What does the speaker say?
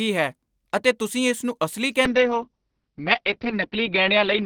ਹੈ ਅਤੇ ਤੁਸੀਂ ਇਸ ਨੂੰ ਅਸਲੀ ਕਹਿੰਦੇ ਹੋ? ਮੈਂ ਇੱਥੇ ਨਕਲੀ ਗਹਿਣਿਆਂ ਲਈ